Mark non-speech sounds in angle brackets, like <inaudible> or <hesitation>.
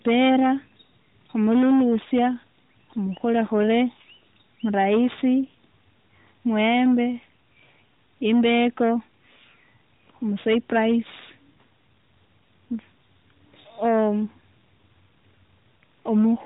Lipera, omululusia, <noise> mukhulakhule, muraisi, muembe, imbeko, musaipraisi, <hesitation> o-